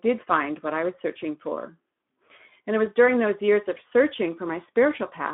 did find what I was searching for. And it was during those years of searching for my spiritual path